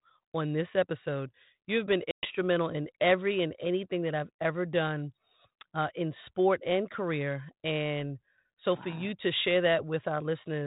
on this episode. You've been instrumental in every and anything that I've ever done uh, in sport and career. And so for Wow. you to share that with our listeners,